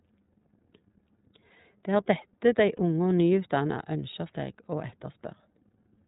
Det er dette dei unge og nyutdanna ønskjer seg og etterspør.